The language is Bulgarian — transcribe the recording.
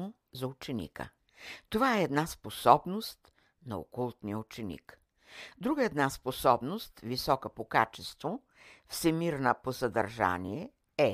за ученика. Това е една способност на окултния ученик. Друга една способност, висока по качество, всемирна по съдържание, е